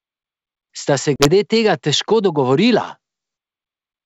Sta se glede tega težko dogovorila?